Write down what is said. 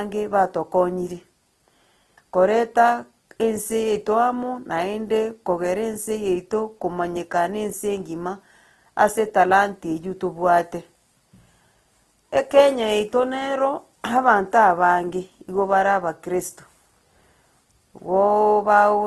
abange batokonyire korenta ense eye yaito amo naende kogera ense yaito komanyekana ense engima ase etalanta eywo tobwate. Ekenya yaito nero abanto abange igo bare abakristo, igooo bagosoma